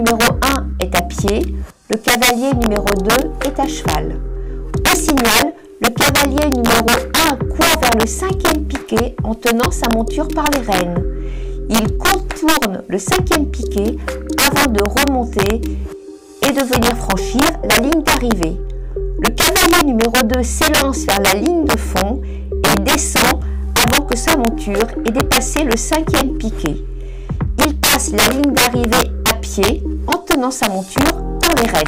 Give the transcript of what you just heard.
numéro 1 est à pied, le cavalier numéro 2 est à cheval. Au signal, le cavalier numéro 1 court vers le cinquième piquet en tenant sa monture par les rênes. Il contourne le cinquième piquet avant de remonter et de venir franchir la ligne d'arrivée. Le cavalier numéro 2 s'élance vers la ligne de fond et descend avant que sa monture ait dépassé le cinquième piquet. Il passe la ligne d'arrivée à pied en tenant sa monture par les rênes.